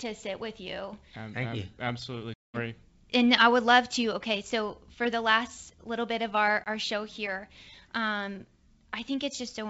to sit with you. Um, Thank you. Absolutely, Corey. And, and, I would love to. Okay, so for the last little bit of our, our show here, um, I think it's just so